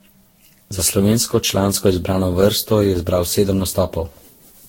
Za slovensko člansko izbrano vrsto je zbral sedem nastopov.